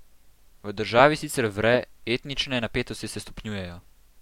V državi sicer vre, etnične napetosti se stopnjujejo.